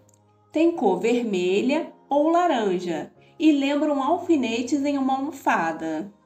Tem cor vermelha ou laranja e lembram alfinetes em uma almofada.